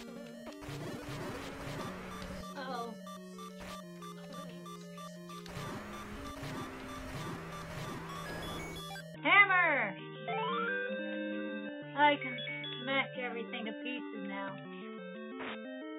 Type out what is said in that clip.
everything to pieces now.